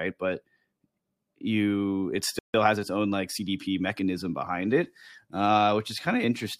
right? But you it still has its own like CDP mechanism behind it, uh, which is kind of interesting.